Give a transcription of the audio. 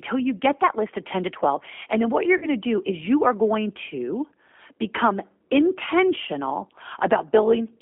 until you get that list of 10 to 12. And then what you're to do is you are going to become intentional about building